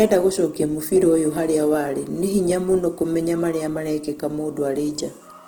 gũcokĩa mũbĩra ũyũ harĩa warĩ, nĩ hĩnya mũno kũmenya marĩa marekĩka mũndũ arĩ nja